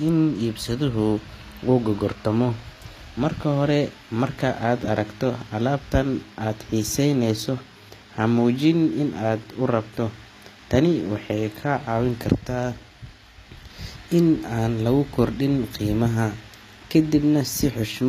in iibsaduhu uu gorgortamo. Marka hore, marka aad aragto alaabta aad xiisaynayso, ha muujin in aad aad u rabto. Tani waxay kaa caawin kartaa in aan laguu kordhin qiimaha. Kadibna si xushmad